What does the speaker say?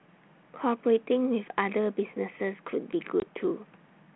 cooperating with other businesses could be good too